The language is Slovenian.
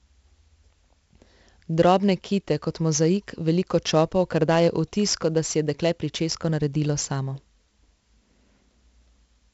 Drobne kite kot mozaik, veliko čopov, kar daje vtis, kot da si je dekle pričesko naredilo samo.